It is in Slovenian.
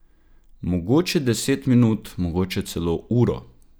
Mogoče deset minut, mogoče celo uro.